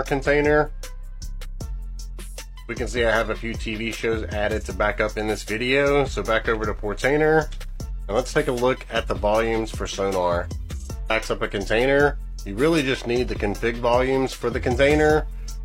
container. We can see I have a few TV shows added to back up in this video. So back over to Portainer. And let's take a look at the volumes for Sonarr. backs up a container, you really just need the config volumes for the container.